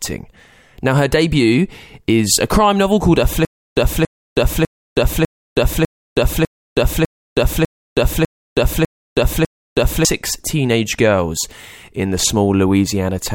Now, her debut is a crime novel called A Flicker six teenage girls in the small Louisiana